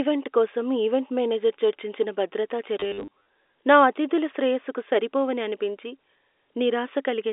event కోసం event manager చర్చించిన భద్రతా చర్యలు నా అతిథుల శ్రేయస్సుకు సరిపోవని అనిపించి, నిరాశ